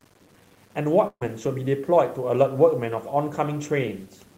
and watchmen should be deployed to alert workmen of oncoming trains